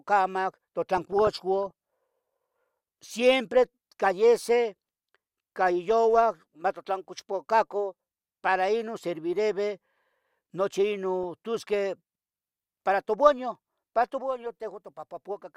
tocamac, totlancochoun Siempre tlayese, cai youac, matotlancochpacocoun, para inun. servireve, nochi inun, o tusque para toboaño, para toboaño. tehoun timopahpahpoacah ica